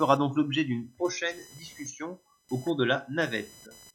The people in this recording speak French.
fera donc l’objet d’une prochaine discussion au cours de la navette.